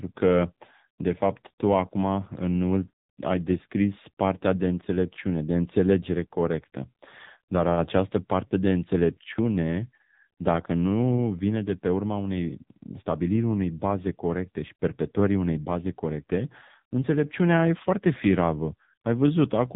că, de fapt, tu acum în ai descris partea de înțelepciune, de înțelegere corectă. Dar această parte de înțelepciune, dacă nu vine de pe urma unei stabiliri unei baze corecte și perpetuării unei baze corecte, înțelepciunea e foarte firavă. Ai văzut, acum